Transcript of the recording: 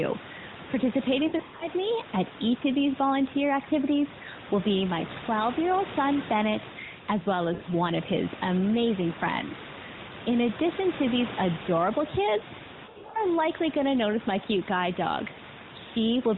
Participating beside me at each of these volunteer activities will be my 12 year old son, Bennett, as well as one of his amazing friends. In addition to these adorable kids, you're likely going to notice my cute guide dog. She will